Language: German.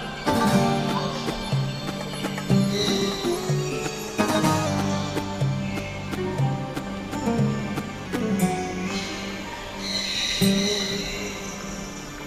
Hey.